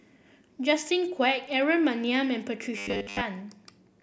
Justin Quek Aaron Maniam and Patricia Chan